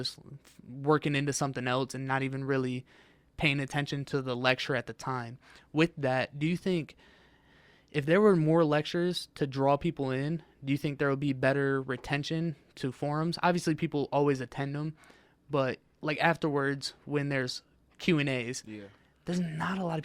just working into something else and not even really paying attention to the lecture at the time. With that, do you think if there were more lectures to draw people in, do you think there would be better retention to forums? Obviously, people always attend them, but like afterwards when there's Q and A's, yeah. there's not a lot of